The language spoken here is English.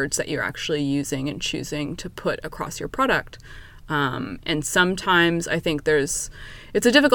that you're actually using and choosing to put across your product. Um, and sometimes I think there's, it's a difficult